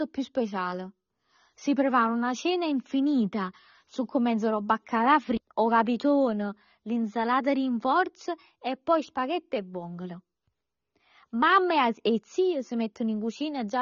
chiù special. Si prepara 'na cena infinita. S'accummenc d' 'o baccalà fritt, 'o capiton, l'insalat 'e rinforz e poi spaghetti 'e vongole. Mamma e 'e zie s' metten in cucina già